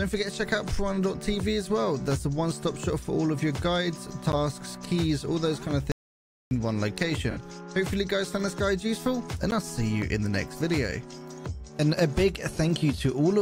Don't forget to check out piranha.tv as well. That's a one-stop shop for all of your guides, tasks, keys, all those kind of in one location. Hopefully you guys found this guide useful and I'll see you in the next video. And a big thank you to all